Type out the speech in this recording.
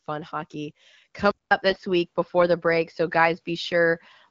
fun hockey coming up this week before the break. So, guys, be sure,